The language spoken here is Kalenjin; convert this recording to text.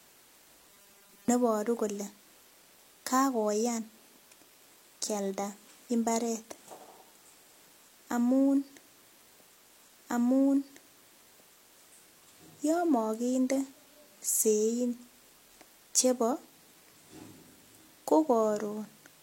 neboru kole kakoyan kialda mbaret amun yon mokinde sein chebo kokoron